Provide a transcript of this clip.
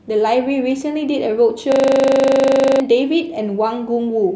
the library recently did a roadshow En David and Wang Gungwu